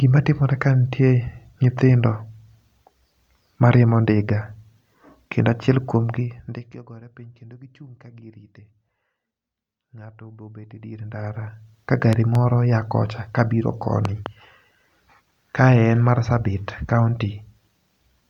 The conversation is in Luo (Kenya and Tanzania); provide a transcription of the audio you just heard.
Gima timore ka ntie nyithindo mariembo ndiga kendo achiel kuomgi ndike ogore piny kendo gichung' ka girite. Ng'ato bobet e dier ndara ka gari moro ya kocha kabiro koni. Kae en marsabit county